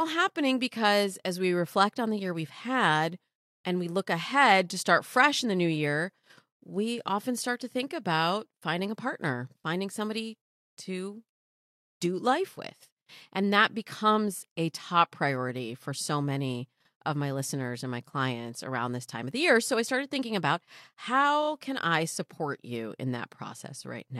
happening because as we reflect on the year we've had and we look ahead to start fresh in the new year, we often start to think about finding a partner, finding somebody to do life with. And that becomes a top priority for so many of my listeners and my clients around this time of the year. So I started thinking about how can I support you in that process right